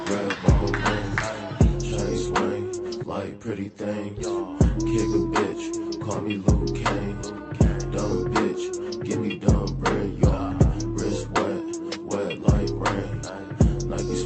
red bubble pants. Chain swing, like pretty things. Kick a bitch, call me Luke Kane. Dumb bitch, like rain. Nike